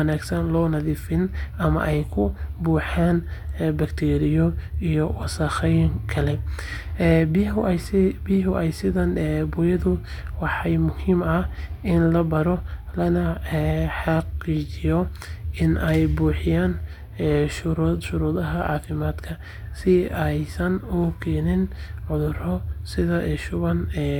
wanaagsan loo nadiifin ama ay ka buuxaan bakteeriyo iyo wasakheeye kale. Biyaha ay sidaan booyadaha waxaa muhiim ah in la baaro lana xaqiijiyo in ay buuxinayaan shuruudaha caafimaadka, si aanay u keenin cudurro sida shuban,